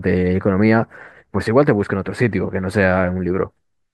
de economía, pues igual te busco en otro sitio que no sea en un libro.